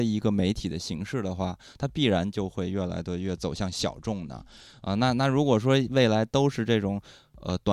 一个媒体的形式的话，它必然就会越来的越走向小众的啊。那那如果说未来都是这种。呃，短